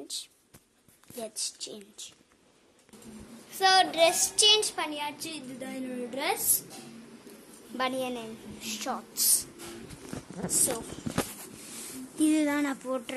let's change so dress change பண்ணியாச்சு இதுதான் என்னோடய ட்ரெஸ் பனியன் அண்ட் ஷார்ட்ஸ் ஸோ இதுதான் நான்